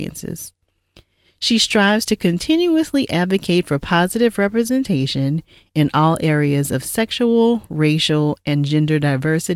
experiences. She strives to continuously advocate for positive representation in all areas of sexual, racial, and gender diversity